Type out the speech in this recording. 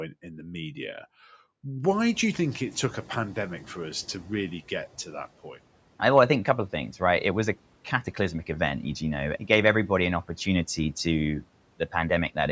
in the media why do you think it took a pandemic for us to really get to that point I, well, I think a couple of things, right? It was a cataclysmic event, you know. It gave everybody an opportunity to the pandemic that